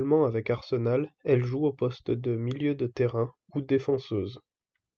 avec Arsenal, elle joue au poste de milieu de terrain ou défenseuse.